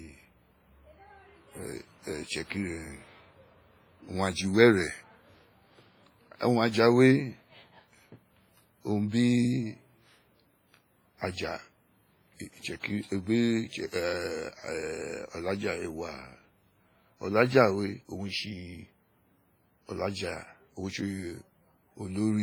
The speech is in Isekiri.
itsekiri ren owun aja iwere owun aja wee owun bi olaja we waa olaja wee owun re tsi olaja olori owun